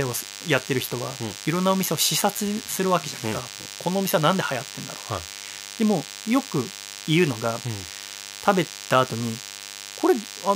をやってる人は、いろんなお店を視察するわけじゃないか、うん、このお店は何で流行ってんだろう、はい、でもよく言うのが、うん、食べた後にこれあ